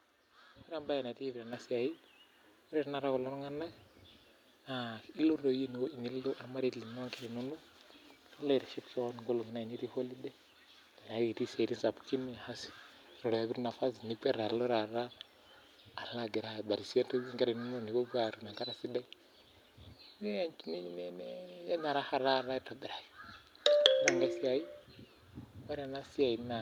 Ore ebae naitiship tenasiai, ore tanakata kulo tung'anak, naa ilo toi nilo ormarei linonok, nilo aitiship keon nkolong'i nai nitii holiday, naa itii isiaitin sapukin. Ore ake pitum nafasi, nikwet alo taata alo agira aibarisie onkera inonok nipuopuo atum enkata sidai, ninyanya raha taata aitobiraki. Ore enasiai naa,